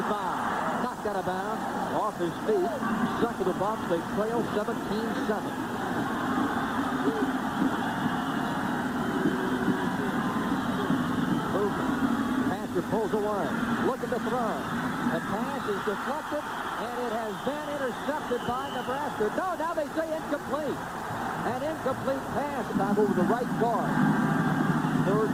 knocked out of bounds, off his feet. Second for the Buffs. They trail 17-7. deflected, and it has been intercepted by Nebraska. No, now they say incomplete. An incomplete pass, time over the right guard. Third